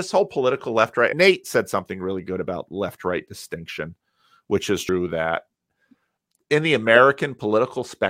this whole political left right, Nate said something really good about left right distinction, which is true that in the American political